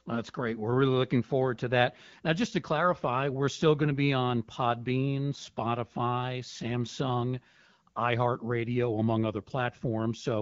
That's great. We're really looking forward to that. Now, just to clarify, we're still going to be on Podbean, Spotify, Samsung, iHeartRadio, among other platforms. So